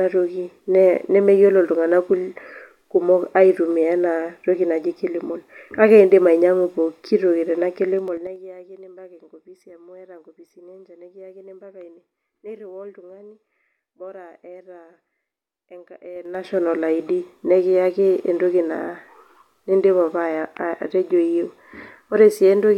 enatoki nekeyiolo ltunganak kumok aitumia entoki naji kilimal kake indik ainyangu poiki toki nikiyakini mbaka enkopisi niriwaa oltungani naa eeta national id nikiaki entoki naa nindipa apa atejo kayieu